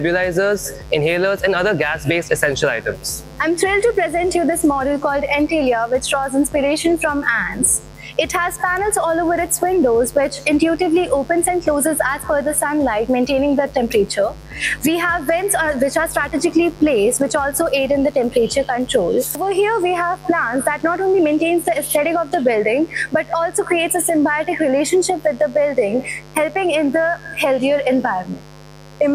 nebulizers, inhalers, and other gas-based essential items. I'm thrilled to present you this model called Antilia, which draws inspiration from ants. It has panels all over its windows, which intuitively opens and closes as per the sunlight, maintaining the temperature. We have vents uh, which are strategically placed, which also aid in the temperature control. Over here, we have plants that not only maintains the aesthetic of the building, but also creates a symbiotic relationship with the building, helping in the healthier environment.